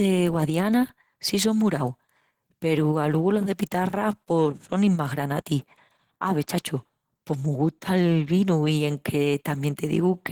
de Guadiana, si son moraus. Peru alogu los de pitarra pos sonin más granati. Ave, chacho, pos mos gusta'l vinu i enque tamien te digu que